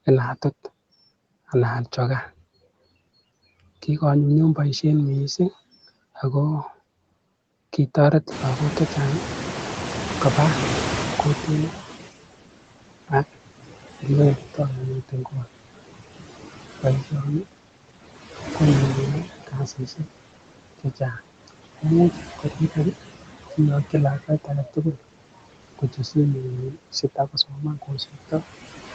inatut anan chokaa kikonyumnyum boisiet mising akoo kikotoret lakok chechang kopaa kipkutinat ak elewenditoi emet inguni boisioni konyumnyume kasisiek chechang imuch koryebek kiyokyin lakwek aketugul kuchut simenyin sitakosoman kosipto